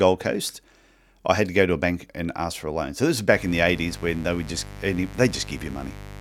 Gold Coast, I had to go to a bank and ask for a loan. So this was back in the 80s when they would just they just give you money.